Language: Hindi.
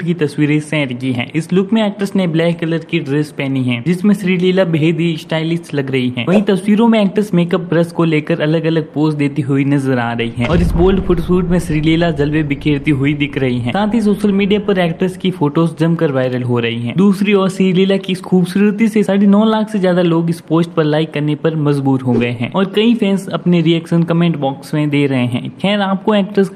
की तस्वीरें शेयर की हैं इस लुक में एक्ट्रेस ने ब्लैक कलर की ड्रेस पहनी है जिसमें श्री लीला बेहद ही स्टाइलिश लग रही हैं वहीं तस्वीरों में एक्ट्रेस मेकअप ब्रश को लेकर अलग अलग पोज देती हुई नजर आ रही है और इस बोल्ड फोटोशूट में श्री लीला जलवे बिखेरती हुई दिख रही है साथ ही सोशल मीडिया पर एक्ट्रेस की फोटोज जमकर वायरल हो रही है दूसरी ओर श्री लीला की इस खूबसूरती से साढ़े नौ लाख से ज्यादा लोग इस पोस्ट पर लाइक करने पर मजबूर हो गए हैं और कई फैंस अपने रिएक्शन कमेंट बॉक्स में दे रहे रहे हैं खैर आपको एक्ट्रेस